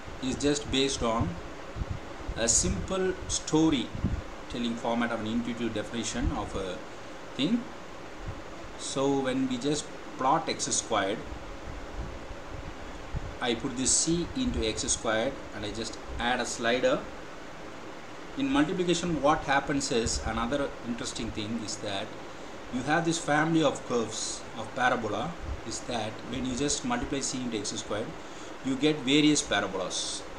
is just based on a simple story telling format of an intuitive definition of a thing so when we just plot x squared I put this c into x squared and I just add a slider in multiplication what happens is another interesting thing is that you have this family of curves of parabola is that when you just multiply c into x squared you get various parabolas